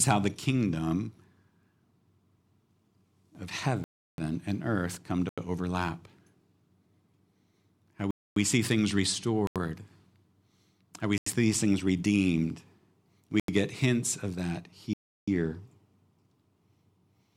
how the kingdom of heaven and earth come to overlap. How we see things restored, how we see things redeemed, we get hints of that here.